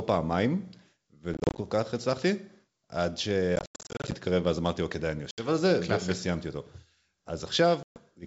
פעמיים, ולא כל כך הצלחתי, עד שהסרט התקרב ואז אמרתי, אוקיי, די, אני יושב על זה, קלאסי. וסיימתי אותו. אז עכשיו,